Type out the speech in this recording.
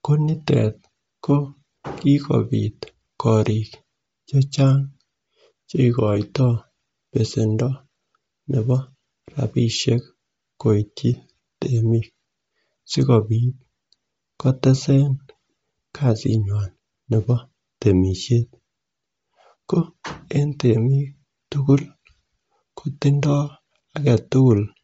ko nitet ko kokopit korik chechang cheikoito besendo nebo rabishek koityi temik sikopit kotesen kasinywan nebo temishet ko en temik tukul kotindo agetutuk